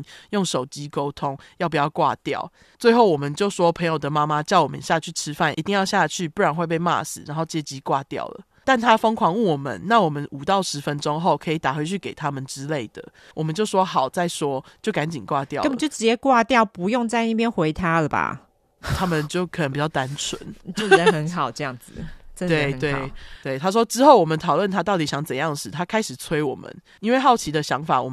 用手机沟通要不要挂掉。最后我们就说朋友的妈妈叫我们下去吃饭，一定要下去，不然会被骂死。然后借机挂掉了。但他疯狂问我们，那我们五到十分钟后可以打回去给他们之类的，我们就说好再说，就赶紧挂掉，根本就直接挂掉，不用在那边回他了吧？他们就可能比较单纯，就人很好这样子，真的对他说之后，我们讨论他到底想怎样时，他开始催我们，因为好奇的想法，我